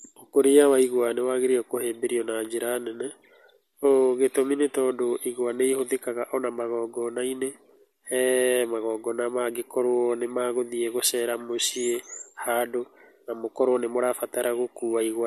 Ũkũria wa igwa nĩwagĩrĩire kũhĩmbĩrio na njĩra nene, ũũ gĩtũmi nĩtondũ igwa nĩihũthĩkaga ona magongona-inĩ, he magongona mangĩkorwo nĩ magũthiĩ gũcera mũciĩ handũ na mũkorwo nĩ mũrabatara gũkua igwa